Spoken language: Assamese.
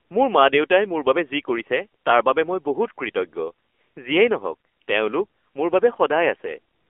মোৰ মা-দেউতাই মোৰ বাবে যি কৰিছে তাৰ বাবে মই বহুত কৃতজ্ঞ। যিয়েই নহওক, তেওঁলোক মোৰ বাবে সদায় আছে।